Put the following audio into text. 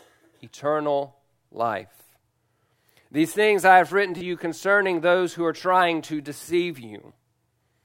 eternal life. These things I have written to you concerning those who are trying to deceive you.